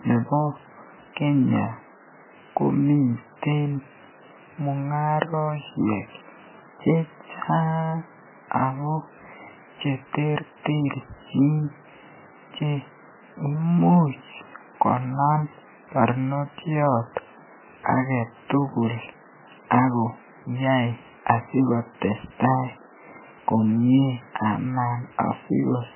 nebo Kenya komiten mungaroshek chechang ak ko cheterterchin cheimuch konam barnotiot aketukul ak koyai asikotesta komnye anan asikosich